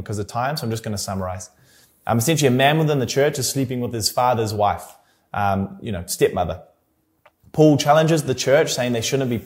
because of time, so I'm just going to summarize. Um, essentially, a man within the church is sleeping with his father's wife, um, you know, stepmother. Paul challenges the church, saying they shouldn't be